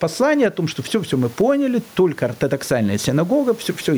послание о том, что все-все мы поняли, только ортодоксальная синагога, все-все